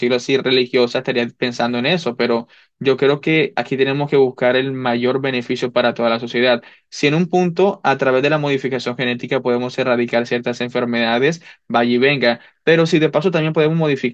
decirlo así, religiosa, estarías pensando en eso, pero yo creo que aquí tenemos que buscar el mayor beneficio para toda la sociedad. Si en un punto, a través de la modificación genética, podemos erradicar ciertas enfermedades, vaya y venga, pero si de paso también podemos modificar,